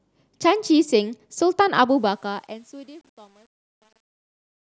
Chan Chee Seng Sultan Abu Bakar and Sudhir Thomas Vadaketh